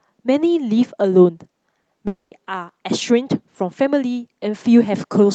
many live alone are estranged from family and few have close